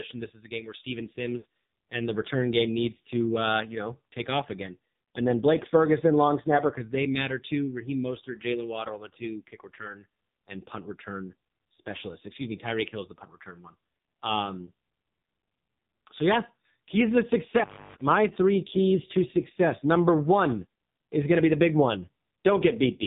position. This is a game where Steven Sims and the return game needs to, uh, you know, take off again. And then Blake Ferguson, long snapper, because they matter too. Raheem Mostert, Jaylen Waddle, the two kick return and punt return specialists. Excuse me, Tyreek Hill's the punt return one. Um, so yeah, keys to success. My three keys to success. Number one is going to be the big one. Don't get beat